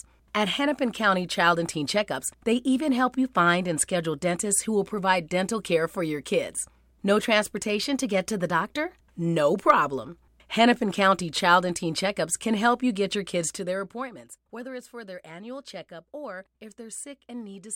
At Hennepin County Child and Teen Checkups, they even help you find and schedule dentists who will provide dental care for your kids. No transportation to get to the doctor? No problem. Hennepin County Child and Teen Checkups can help you get your kids to their appointments, whether it's for their annual checkup or if they're sick and need to